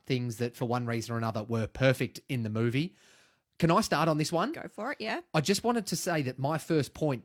things that for one reason or another were perfect in the movie. Can I start on this one? Go for it, yeah. I just wanted to say that my first point